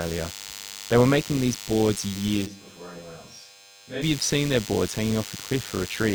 Australia. They were making these boards years before anyone else. Maybe you've seen their boards hanging off the cliff or a tree